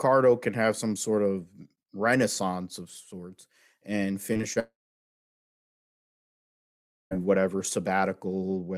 Ricciardo can have some sort of renaissance of sorts, and finish whatever sabbatical,